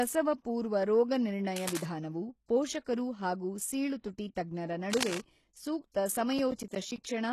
ಪ್ರಸವಪೂರ್ವ ರೋಗನಿರ್ಣಯ ವಿಧಾನವು ಪೋಷಕರು ಹಾಗೂ ಸೀಳುತುಟಿ ತಜ್ಞರ ನಡುವೆ ಸೂಕ್ತ ಸಮಯೋಚಿತ ಶಿಕ್ಷಣ